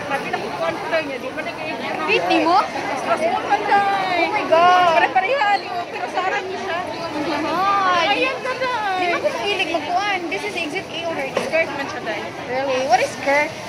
kung ano tayo niya di ba nag di mo? Stress mo panday. Oh my God. Pare-parehan. Pero sarang niya siya. Mahal. Ayan, tada. Di ba kung ilig magkuhan? This is exit A already. Skirt man siya tayo. Really? What is skirt?